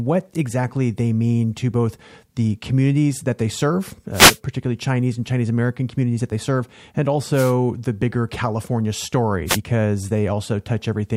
what exactly they mean to both the communities that they serve, uh, particularly Chinese and Chinese American communities that they serve, and also the bigger California story, because they also touch everything